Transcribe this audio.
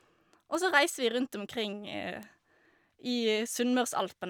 Og så reiste vi rundt omkring i Sunnmørsalpene.